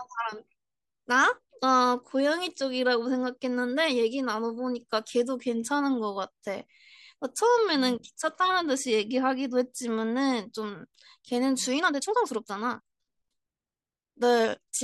나? 나 고양이 쪽이라고 생각했는데 얘기 나눠보니까 개도 괜찮은 것 같아. 나 처음에는 기차 타는 듯이 얘기하기도 했지만은 좀 걔는 주인한테 충성스럽잖아. 늘 집에